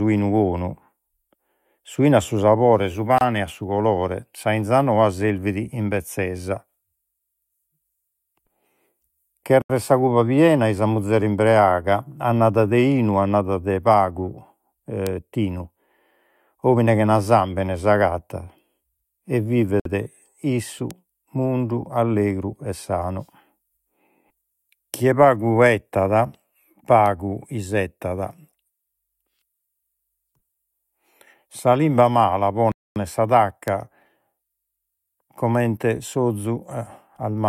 'inu 'onu. Su binu at su sabore, su pane at su colore, sa binza noa servit in bezzesa, cherrer sa cuba piena ei sa muzere imbreaga. Annada de binu, annada de pagu tinu. Omine chena sàmbene e vivet mundu allegro e sanu, chie pagu 'ettat, pagu 'isettat. Sa limba mala ponet sa tacca comente s'ozu